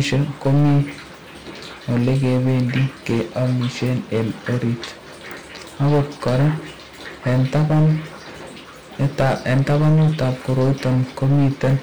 komi olekebendi keamisyen eng orit, akot koraa eng tabanutab koroitan komiten